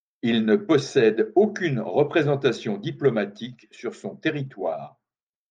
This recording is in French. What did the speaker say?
Il ne possède aucune représentation diplomatique sur son territoire.